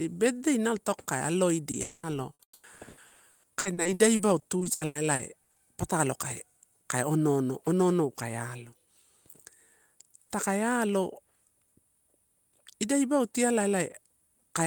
birthday nalo takuwa ka aloidia nalo kaina idai ibao tuisala ela patalo kai ono ono, ono ono kai alo. Takae alo, idea ibao tailai kai